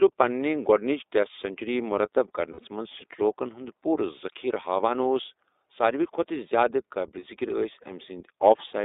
سُہ پنِنہِ گۄڈٕنِچ ٹیسٹ سنچری مرتب کرنَس منٛز سٹروکن ہُند پوٗرٕ ذخیرٕ ہاوان اوس، ساروٕے کھۄتہٕ زِیٛادٕ قٲبلِ ذِکِر ٲسۍ أمۍ سٕنٛدۍ آف سایڈ